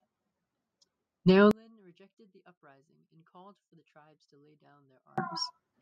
Neolin rejected the uprising, and called for the tribes to lay down their arms.